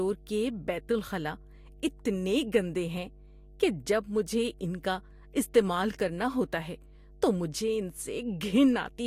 کے بیت الخلا اتنے گندے ہیں کہ جب مجھے ان کا استعمال کرنا ہوتا ہے تو مجھے ان سے گھن آتی